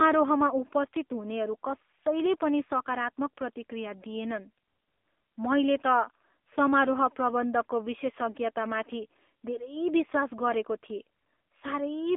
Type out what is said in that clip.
समारोहमा उपस्थित हुनेहरू कसैले पनि सकारात्मक प्रतिक्रिया दिएनन्। मैले त समारोह प्रबन्धकको विशेषज्ञतामाथि धेरै विश्वास गरेको थिएँ। साह्रै